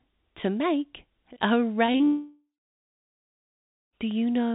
to make a rainbow. Do you know